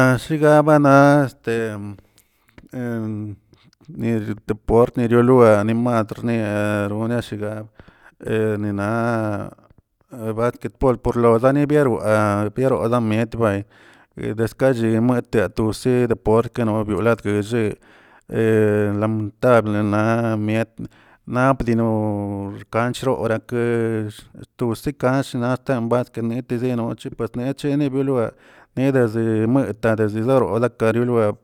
shigabana este niriu deport, niruw loani madrnia gone shi gak nina basquetbol porladani byeroaꞌ byerodoa miet bayi he deskachi mietbay bosi deportkani obiolatguellee lamentablə naꞌ miet nap dii no por kranchirorakə to she kash naten buet kanitezino puetne kachini benlueꞌ neꞌdaze muet dazezenoro kare lueb